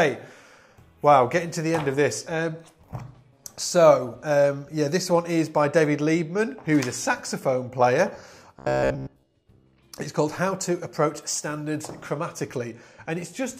wow, getting to the end of this. Um, so, um, yeah, this one is by David Liebman, who is a saxophone player. Um, it's called How to Approach Standards Chromatically. And it's just